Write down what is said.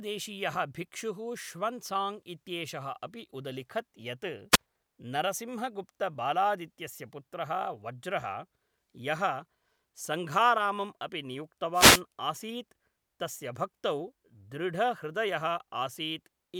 चीनादेशीयः भिक्षुः ष्वन्साङ्ग् इत्येषः अपि उदलिखत् यत् नरसिंहगुप्तबालादित्यस्य पुत्रः वज्रः, यः सङ्घारामम् अपि नियुक्तवान् आसीत्, तस्य भक्तौ दृढहृदयः आसीत् इति।